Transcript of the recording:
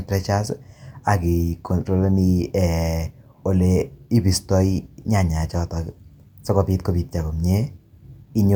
temperatures ak ii controlenii ole kimistaa nyanyek chotoon sikobiit kobitya komyei inyoruu